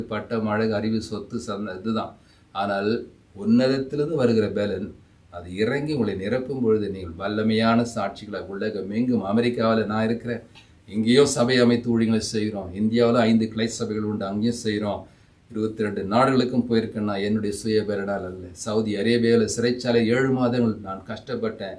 பட்டம் அழகு அறிவு சொத்து சந்த இதுதான் ஆனால் உன்னதத்திலிருந்து வருகிற பலன் அது இறங்கி உங்களை நிரப்பும் பொழுது நீங்கள் வல்லமையான சாட்சிகளாக உலகம் எங்கும் அமெரிக்காவில் நான் இருக்கிறேன் இங்கேயோ சபை அமைத்து ஊழியங்களை செய்கிறோம் இந்தியாவில் ஐந்து கிளை சபைகள் உண்டு அங்கேயும் செய்கிறோம் இருபத்தி ரெண்டு நாடுகளுக்கும் போயிருக்கேன் நான் என்னுடைய சுய பேரனால் அல்ல சவுதி அரேபியாவில் சிறைச்சாலை ஏழு மாதங்கள் நான் கஷ்டப்பட்டேன்